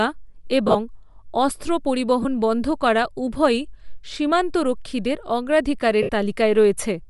এবং অস্ত্র পরিবহন বন্ধ করা উভয়ই সীমান্তরক্ষীদের অগ্রাধিকারের তালিকায় রয়েছে।